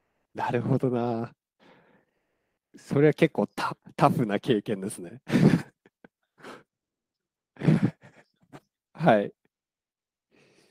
なるほどな。それは結構タタフな経験ですね。はい。